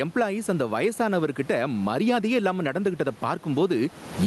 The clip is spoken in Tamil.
எம்ப்ளாயீஸ் அந்த வயசானவருகிட்ட மரியாதையே இல்லாம நடந்துகிட்டத பாக்கும்போது